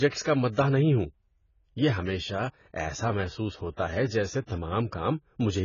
Projects کا مداح نہیں ہوں۔ یہ ہمیشہ ایسا محسوس ہوتا ہے جیسے تمام کام مجھے